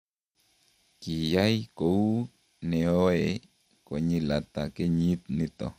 kiyai kou noe konyil ata kenyit nito?